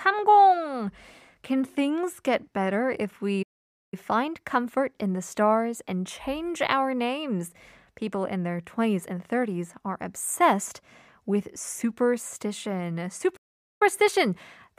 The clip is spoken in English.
2030. Can things get better if we find comfort in the stars and change our names? People in their 20s and 30s are obsessed with superstition. Superstition